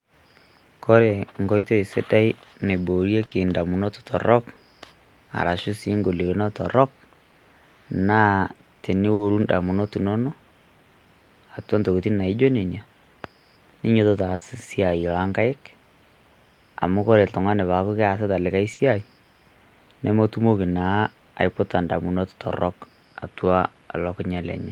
Kore enkoitoi sidai naiboorieki indamunot torrok, arashu si igolikinot torrok, naa tenioru indamunot inonok, atua ntokiting' naijo nena, ninyotito aas esiai onkaik, amu kore oltung'ani pooku keasita likae siai, nemetumoki naa aiputa indamunot torrok atua olukunya lenye.